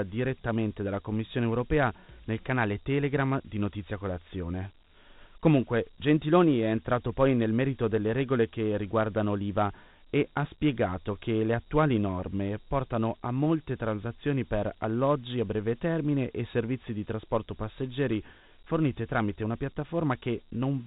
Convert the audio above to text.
direttamente dalla Commissione europea nel canale Telegram di Notizia Colazione. Comunque, Gentiloni è entrato poi nel merito delle regole che riguardano l'IVA e ha spiegato che le attuali norme portano a molte transazioni per alloggi a breve termine e servizi di trasporto passeggeri fornite tramite una piattaforma che non